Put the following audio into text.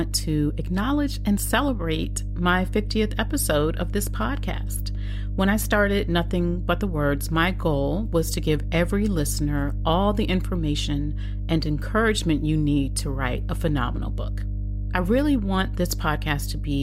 to acknowledge and celebrate my 50th episode of this podcast. When I started Nothing But the Words, my goal was to give every listener all the information and encouragement you need to write a phenomenal book. I really want this podcast to be